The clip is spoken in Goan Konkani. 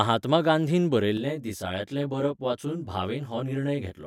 महात्मा गांधीन बरयल्लें दिसाळ्यांतले बरप वाचून भावेन हो निर्णय घेतलो.